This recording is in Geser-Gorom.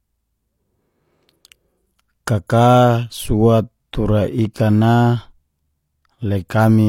Ka ka suat tura ika a, le kami